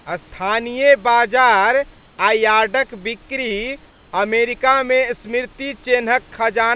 स्थानीय बाजार आ यार्डक बिक्री अमेरिकामे स्मृति चेन्हक खजाना